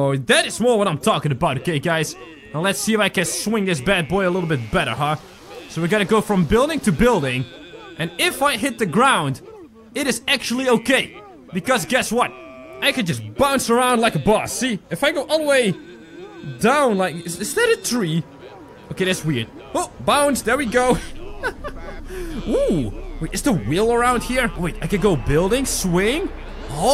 mode. That is more what I'm talking about, okay, guys? Now let's see if I can swing this bad boy a little bit better, huh? So we gotta go from building to building. And if I hit the ground, it is actually okay. Because guess what? I can just bounce around like a boss. See, if I go all the way down, like, is, is that a tree? Okay, that's weird. Oh, bounce, there we go. Ooh, wait, is the wheel around here? Wait, I can go building, swing.